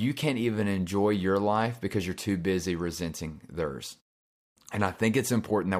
you can't even enjoy your life because you're too busy resenting theirs. And I think it's important that